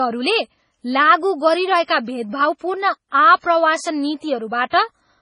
लागु गरिरहेका भेदभावपूर्ण आप्रवासन नीतिहरूबाट